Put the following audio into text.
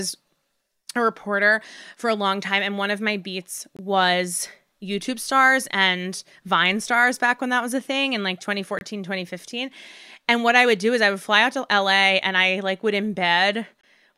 was a reporter for a long time and one of my beats was youtube stars and vine stars back when that was a thing in like 2014 2015 and what i would do is i would fly out to la and i like would embed